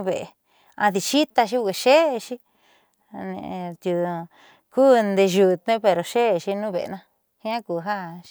nuuve'e adixitaxi porque xe'exi atiuu kuee ndee yuutnee pero xe'exi nuuve'ena jaa ku ja